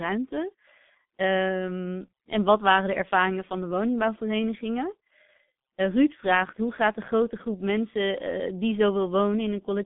ruimte? Um, en wat waren de ervaringen van de woningbouwverenigingen? Ruud vraagt: hoe gaat de grote groep mensen die zo wil wonen in een